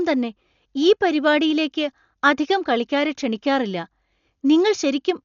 തന്നെ ! ഈ പരിപാടിയിലേക്ക് അധികം കളിക്കാരെ ക്ഷണിക്കാറില്ല. നിങ്ങൾ ശരിക്കും